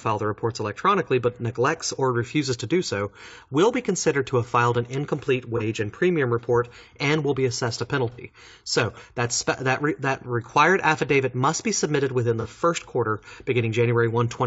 file the reports electronically but neglects or refuses to do so will be considered to have filed an incomplete wage and premium report and will be assessed a penalty. So that spe- that re- that required affidavit must be submitted within the first quarter beginning January 1,